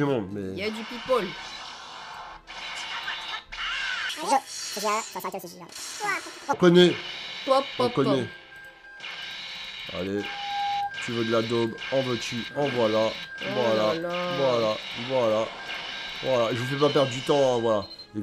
monde, mais. Il y a du people. Allez. Let's C'est J1. Ça va s'arrêter aussi J1. On connaît. On connaît. Allez. Tu veux de la daube En veux-tu En voilà. Voilà. Oh voilà. Voilà. Voilà. Je vous fais pas perdre du temps, hein, voilà. Les